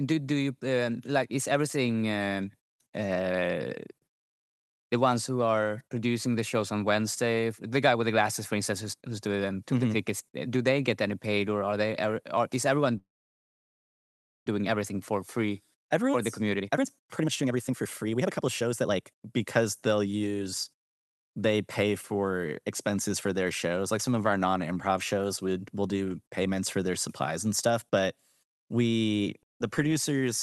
and do do you um, like is everything um, uh, the ones who are producing the shows on Wednesday, the guy with the glasses, for instance, who's, who's doing them, took mm -hmm. the mm-hmm. tickets. Eh, do they get any paid, or are they? Are, er, is everyone doing everything for free? Everyone's, for the community, everyone's pretty much doing everything for free. We have a couple shows that like because they'll use they pay for expenses for their shows. Like some of our non-improv shows we will do payments for their supplies and stuff, but we the producers